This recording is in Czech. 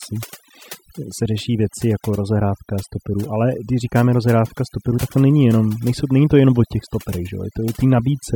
asi, se řeší věci jako rozehrávka stoperů. Ale když říkáme rozehrávka stoperů, tak to není jenom, nejsou, není to jenom o těch stoperech, že jo? je to o té nabídce,